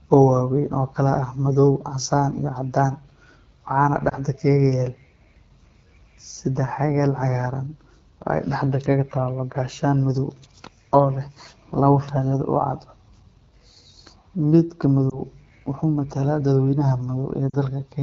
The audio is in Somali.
oo waweyn sida madoow, cagaar iyo guduud, waxaa sido kale dexda kaga taala cadaan iyo gashaan madoow, midka madoow wuxuu matalaa dad weynaha dalka